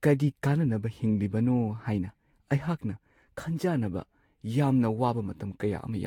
ꯀꯔꯤ ꯀꯥꯟꯅꯅꯕ ꯍꯤꯡꯂꯤꯕꯅꯣ ꯍꯥꯏꯅ ꯑꯩꯍꯥꯛꯅ ꯈꯟꯖꯥꯟꯅꯕ ꯌꯥꯝꯅ ꯋꯥꯕ ꯃꯇꯝ ꯀꯌꯥ ꯑꯃ